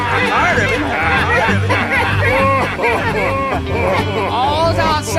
All I'll